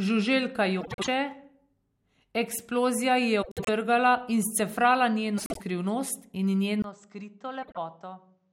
Žuželka joče, eksplozija ji je odtrgala in scefrala njeno skrivnost in njeno skrito lepoto.